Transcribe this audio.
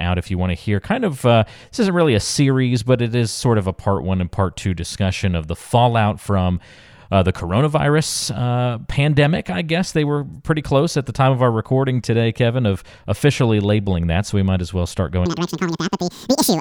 out if you want to hear kind of uh, this isn't really a series, but it is sort of a part one and part two discussion of the fallout from uh, the coronavirus uh, pandemic. I guess they were pretty close at the time of our recording today, Kevin, of officially labeling that. So we might as well start going that direction and calling it that. But the the issue